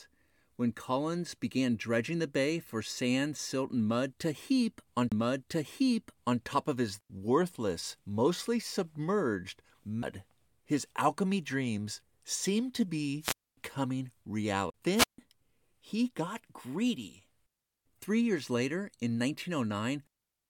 when Collins began dredging the bay for sand, silt, and mud to heap on top of his worthless, mostly submerged mound mud, his alchemy dreams seemed to be becoming reality. then he got greedy. Three years later, in 1909,